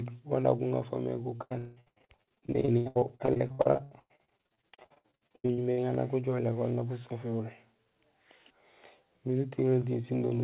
wa nak guŋa fo mé gukaan; nébi aw alékora wala, fo nuñumé éŋa nak ujoow lékool nak usaféhul imbi nutiŋulotiiŋ sundo